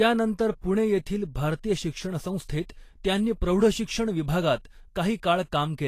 त्यानंतर पुणे येथील भारतीय शिक्षणसंस्थेत त्यांनी प्रौढशिक्षण विभागात काही काळ काम